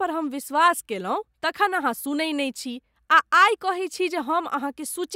पर हम विश्वास कयलहुँ तखन अहाँ सुनै नै छी आ आइ कहै छी जे हम अहाँकेँ सूचित